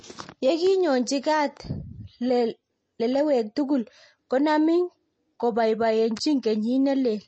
Yeki nyochi kaat lelewek tugul konami kobaibaenjin kenyit ne lel